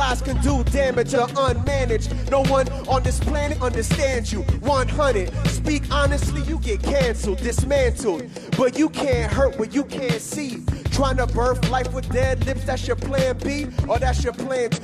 lies can do damage or unmanaged. No one on this planet understands you. 100. Speak honestly, you get canceled, dismantled. But you can't hurt what you can't see. Trying to birth life with dead lips, that's your plan B, or that's your plan